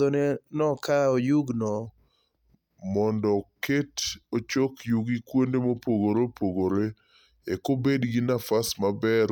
no ka oyugno mondo oket ochok yugi kwonde mopogore opogore eka obet gi nafas maber